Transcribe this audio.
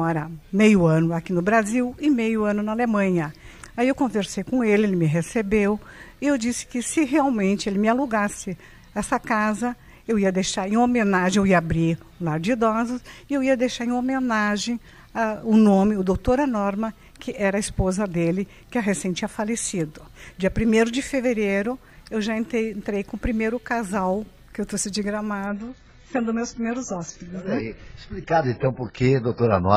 mora meio ano aqui no Brasil e meio ano na Alemanha. Aí eu conversei com ele, ele me recebeu, e eu disse que se realmente ele me alugasse essa casa, eu ia deixar em homenagem, eu ia abrir o lar de idosos, e eu ia deixar em homenagem a, ah, o nome, o doutora Norma, que era a esposa dele, que é recente tinha falecido. Dia 1 de fevereiro, eu já entrei, entrei com o primeiro casal que eu trouxe de gramado, sendo meus primeiros hóspedes. Né? Explicado então por que, doutora